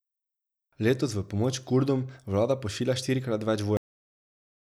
Letos v pomoč Kurdom vlada pošilja štirikrat več